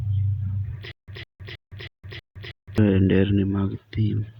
e nderni mag thim.